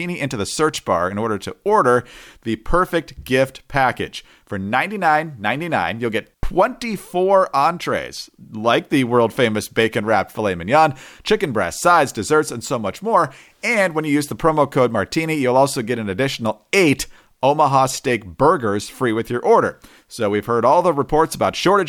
into the search bar in order to order the perfect gift package. For $99.99, you'll get 24 entrees, like the world famous bacon wrapped filet mignon, chicken breast, sides, desserts, and so much more. And when you use the promo code Martini, you'll also get an additional eight Omaha Steak Burgers free with your order. So we've heard all the reports about shortages